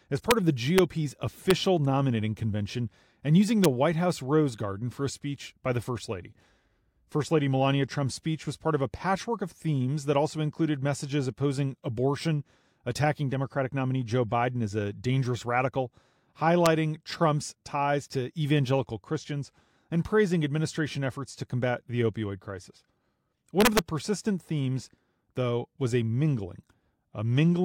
as part of the GOP's official nominating convention and using the White House Rose Garden for a speech by the First Lady. First Lady Melania Trump's speech was part of a patchwork of themes that also included messages opposing abortion, attacking Democratic nominee Joe Biden as a dangerous radical, highlighting Trump's ties to evangelical Christians and praising administration efforts to combat the opioid crisis. One of the persistent themes, though, was a mingling, a mingling